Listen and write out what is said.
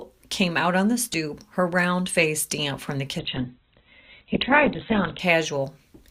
came out on the stoop, her round face damp from the kitchen. He tried to sound casual.